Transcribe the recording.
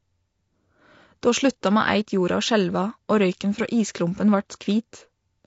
Då slutta med eitt jorda å skjelva, og røyken frå isklumpen vart kvit.